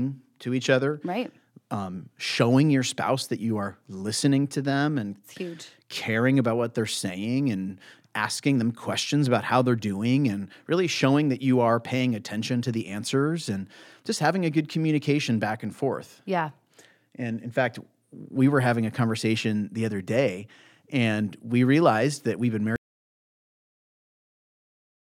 to each other, right? Um, showing your spouse that you are listening to them and caring about what they're saying and asking them questions about how they're doing and really showing that you are paying attention to the answers and just having a good communication back and forth. Yeah. And in fact, we were having a conversation the other day and we realized that we've been married